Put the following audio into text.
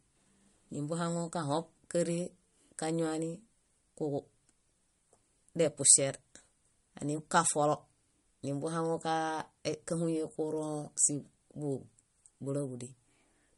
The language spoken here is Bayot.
Nimbuhaŋukahõṗ káree kañuani kuġu depusier kafolo nimḃuhaŋu kaa- káhuye kurõ si- bu- búlaġudi,